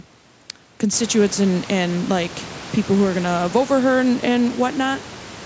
constituents and and like people who are going to vote for her and, and whatnot.